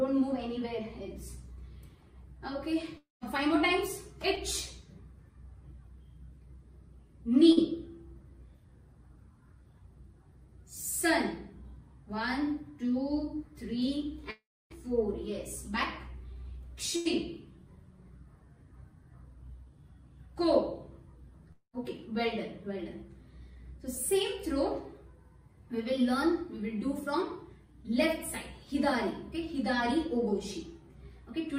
don't move anywhere else. Okay, on. Five more times. Itch. Knee. Sun. One, two, three, four. Yes. Back. She. Ko. Okay. Well done. Well done. So same throw we will learn, we will do from left side. Hidari. Okay, Hidari Ogoshi. Okay,